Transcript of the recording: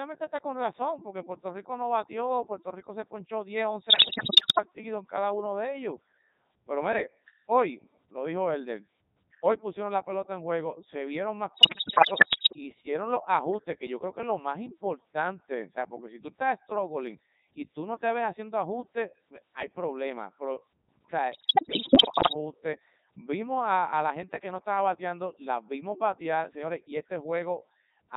está con razón, porque Puerto Rico no batió, Puerto Rico se ponchó 10, 11 veces los dos partidos en cada uno de ellos. Pero mire, hoy, lo dijo Elder, hoy pusieron la pelota en juego, se vieron más concentrados, hicieron los ajustes, que yo creo que es lo más importante. O sea, porque si tú estás struggling y tú no te ves haciendo ajustes, hay problemas. Pero, o sea, vimos los ajustes, vimos a, a la gente que no estaba bateando, las vimos batear, señores, y este juego